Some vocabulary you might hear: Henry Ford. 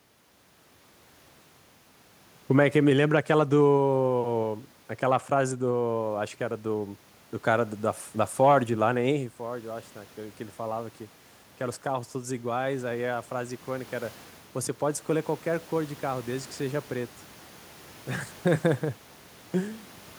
Como é que me lembra aquela do. Aquela frase do. Acho que era do, do cara do- da, da Ford lá, né? Henry Ford, eu acho, né? Que, que ele falava que, que eram os carros todos iguais. Aí a frase icônica era: Você pode escolher qualquer cor de carro, desde que seja preto.